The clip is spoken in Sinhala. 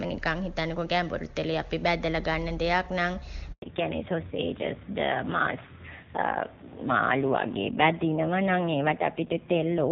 නිකන් හිතන්නකෝ ගැඹුරු තෙලේ අපි බැදලා ගන්න දෙයක් නම් ඒ කියන්නේ සොසේජස් ද මස් මාළු වගේ බදිනවා නම් ඒවට අපිට තෙල්